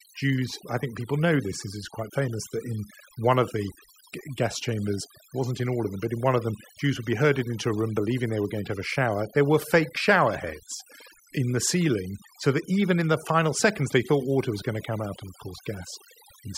Jews, I think people know this, this is quite famous, that in one of the gas chambers. It wasn't in all of them, but in one of them, Jews would be herded into a room believing they were going to have a shower. There were fake shower heads in the ceiling, so that even in the final seconds, they thought water was going to come out, and of course, gas